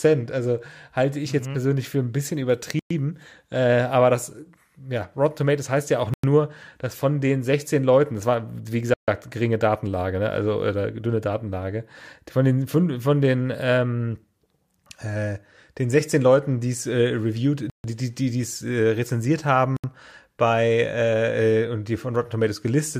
Prozent. Also halte ich jetzt mhm. persönlich für ein bisschen übertrieben. Äh, aber das ja, Rotten Tomatoes heißt ja auch nur, dass von den 16 Leuten, das war, wie gesagt, geringe Datenlage, ne? also oder dünne Datenlage, von den, von, von den, ähm, äh, den 16 Leuten, die es äh, reviewed, die, die, die es äh, rezensiert haben, bei äh, äh, und die von Rotten Tomatoes gelistet